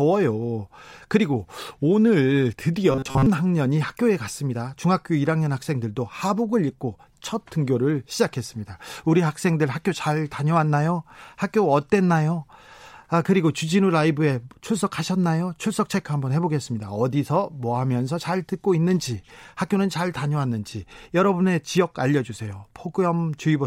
더워요. 그리고 오늘 드디어 전 학년이 학교에 갔습니다. 중학교 1학년 학생들도 하복을 입고 첫 등교를 시작했습니다. 우리 학생들 학교 잘 다녀왔나요? 학교 어땠나요? 아, 그리고 주진우 라이브에 출석하셨나요? 출석 체크 한번 해보겠습니다. 어디서 뭐 하면서 잘 듣고 있는지, 학교는 잘 다녀왔는지, 여러분의 지역 알려주세요. 폭염 주의보